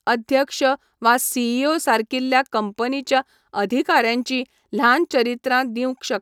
अध्यक्ष वा सीईओ सारकिल्या कंपनीच्या अधिकाऱ्यांची ल्हान चरित्रां दिवंक